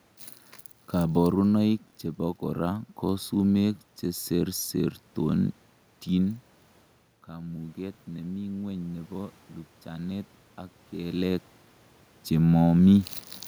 Koburoinoik chebo kora ko sumek cheserserotin, kamuket nemi ngweny nebo lupchanet ak kelek chemomi.